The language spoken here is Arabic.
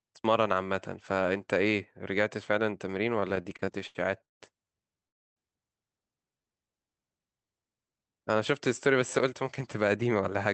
تتمرن عامة فانت ايه رجعت فعلا تمرين ولا دي كانت اشاعات انا شفت الستوري بس قلت ممكن تبقى قديمة ولا